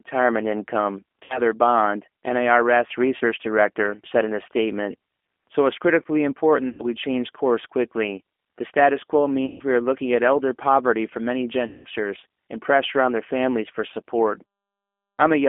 retirement income, Tyler Bond, NIRS Research Director, said in a statement. So it's critically important change course quickly. The status quo means we are looking at elder poverty for many Gen Xers and pressure on their families for support. I'm a